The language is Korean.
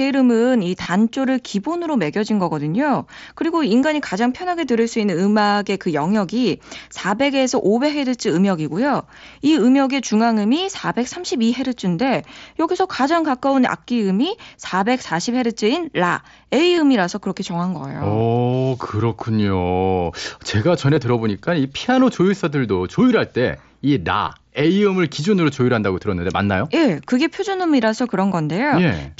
게으름은 이 단조를 기본으로 매겨진 거거든요. 그리고 인간이 가장 편하게 들을 수 있는 음악의 그 영역이 400에서 500헤르츠 음역이고요. 이 음역의 중앙음이 432헤르츠인데 여기서 가장 가까운 악기음이 440헤르츠인 라 A음이라서 그렇게 정한 거예요. 오, 그렇군요. 제가 전에 들어보니까 이 피아노 조율사들도 조율할 때이 라, A음을 기준으로 조율한다고 들었는데 맞나요? 예, 그게 표준음이라서 그런 건데요. 예.